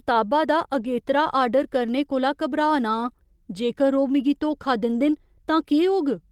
कताबा दा अगेतरा आर्डर करने कोला घबरा ना आं, जेकर ओह् मिगी धोखा दिंदे न तां केह् होग?